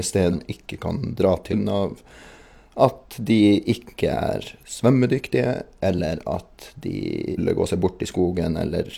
steder barn ikke kan dra grunn av at de ikke er svømmedyktige eller at de skulle gå seg bort i skogen eller,